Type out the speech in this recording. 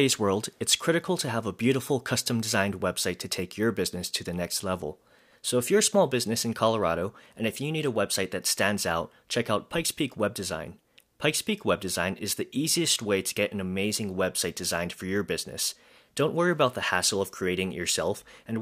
world, it's critical to have a beautiful custom designed website to take your business to the next level. So if you're a small business in Colorado and if you need a website that stands out, check out Pikes Peak Web Design. Pikes Peak Web Design is the easiest way to get an amazing website designed for your business. Don't worry about the hassle of creating it yourself and